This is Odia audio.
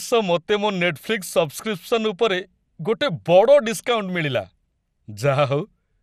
ବର୍ଷ ମତେ ମୋ' ନେଟଫ୍ଲିକ୍ସ ସବସ୍କ୍ରିପସନ୍ ଉପରେ ଗୋଟେ ବଡ଼ ଡିସ୍କାଉଣ୍ଟ ମିଳିଲା । ଯାହାହଉ,